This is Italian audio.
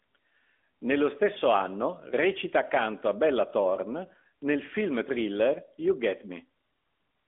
Nello stesso anno recita accanto a Bella Thorne nel film thriller, "You Get Me".